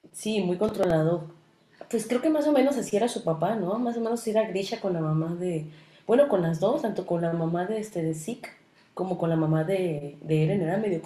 Sí, muy controlador. Pues creo que más o menos así era su papá, ¿no? Más o menos así era Grisha con la mamá de... Bueno, con las dos, tanto con la mamá de, este, de Zeke como con la mamá de, de Eren, era medio